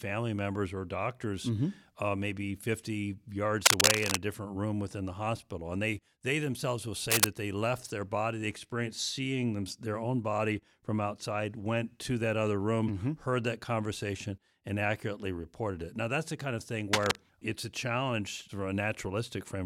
family members or doctors mm-hmm. uh, maybe 50 yards away in a different room within the hospital and they they themselves will say that they left their body they experienced seeing them, their own body from outside went to that other room mm-hmm. heard that conversation and accurately reported it now that's the kind of thing where it's a challenge for a naturalistic frame